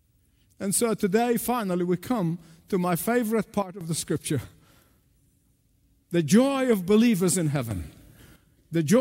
And so today, finally, we come to my favorite part of the scripture the joy of believers in heaven, the joy